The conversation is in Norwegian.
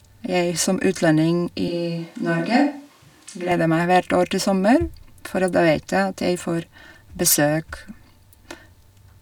Jeg som utlending i Norge gleder meg hvert år til sommer, for at da vet jeg at jeg får besøk